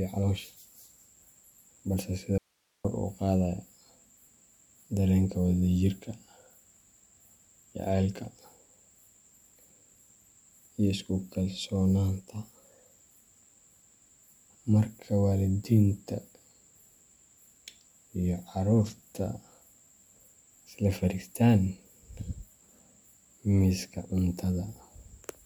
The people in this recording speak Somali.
caloosha, balse sidoo kor u qaadaya dareenka wadajirka, jacaylka, iyo isku kalsoonaanta. Marka waalidiinta iyo carruurtu isla fariistaan miiska cuntada.